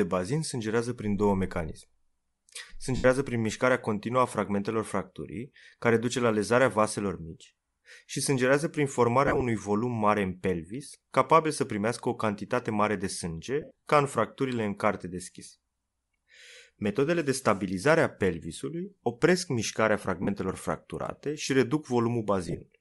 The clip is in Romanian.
bazin sângerează prin două mecanisme. Sângerează prin mișcarea continuă a fragmentelor fracturii, care duce la lezarea vaselor mici, și sângerează prin formarea unui volum mare în pelvis, capabil să primească o cantitate mare de sânge, ca în fracturile în carte deschis. Metodele de stabilizare a pelvisului opresc mișcarea fragmentelor fracturate și reduc volumul bazinului.